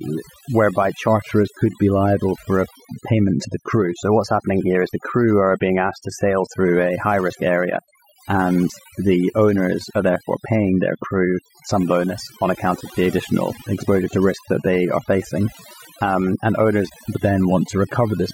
whereby charterers could be liable for a payment to the crew. So what's happening here is the crew are being asked to sail through a high risk area, and the owners are therefore paying their crew some bonus on account of the additional exposure to risk that they are facing. Um, and owners then want to recover this